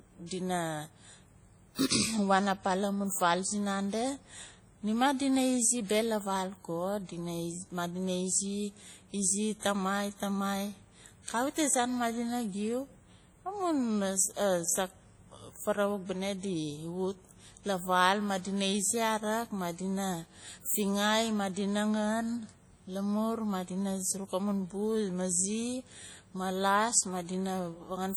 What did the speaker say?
dina waan apa la mun vaal sinandi nima dina izi beh la vaal ko dina madina izi izi tamai, tamai kawit azaan madina giu amun saak farawuk bene di wut la vaal madina izi karik madina fingaai madi nangaan lamun madina suruk amun bu ma zi ma laas madina vangaan